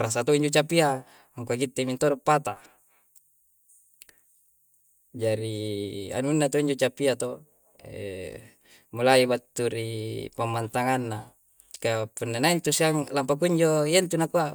naratong injo na capia, no kagitte mintong pata. Jari anuna tong injo capia to mulai batturi pomantanganna, ka punanaing tu shang laboko injo yentu na koa